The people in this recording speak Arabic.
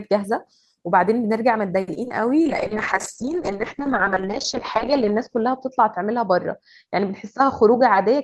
جاهزة وبعدين بنرجع متضايقين قوي لان حاسين ان احنا ما عملناش الحاجة اللي الناس كلها بتطلع تعملها بره يعني بنحسها خروجة عادية